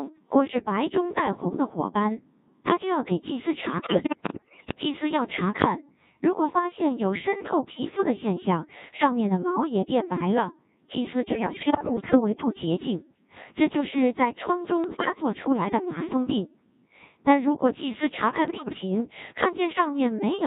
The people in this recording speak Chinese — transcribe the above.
或是白中带红的火斑，他就要给祭司查看。祭司要查看，如果发现有渗透皮肤的现象，上面的毛也变白了，祭司就要宣布他为不洁净，这就是在疮中发作出来的麻风病。但如果祭司查看病情，看见上面没有